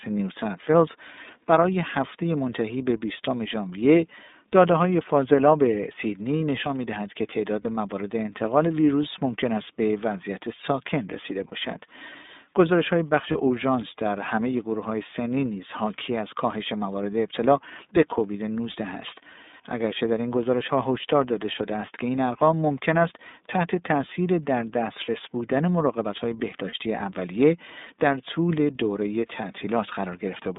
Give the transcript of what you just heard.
نیو فیلز برای هفته منتهی به 20 ژانویه داده های به سیدنی نشان می دهد که تعداد موارد انتقال ویروس ممکن است به وضعیت ساکن رسیده باشد. گزارش های بخش اورژانس در همه گروه های سنی نیز حاکی از کاهش موارد ابتلا به کووید 19 است. اگرچه در این گزارش ها هشدار داده شده است که این ارقام ممکن است تحت تاثیر در دسترس بودن مراقبت های بهداشتی اولیه در طول دوره تعطیلات قرار گرفته